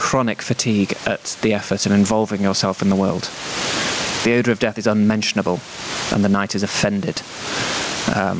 chronic fatigue at the effort of involving yourself in the world. The odour of death is unmentionable, and the night is offended. Um,